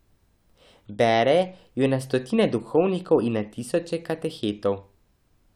Bere jo na stotine duhovnikov in na tisoče katehetov.